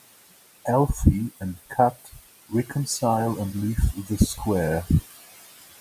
Alfie and Kat reconcile and leave the Square.